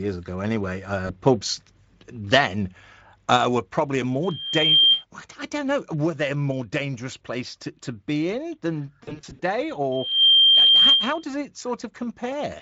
years ago, anyway. Uh, pubs then uh, were probably a more dangerous. I don't know. Were they a more dangerous place to, to be in than than today, or how, uh, how does it sort of compare?